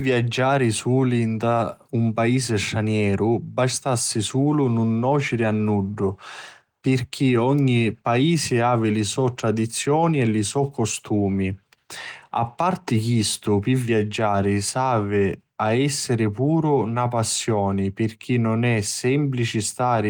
Viaggiari suli nta un paisi stranieru bastassi sulu nun nociri a nuddu pirchì ogni paisi avi li so' tradizioni e li so' costumi. A parti chistu pi viaggiari suli avi a essiri puru na passioni pirchì nun è semplici stari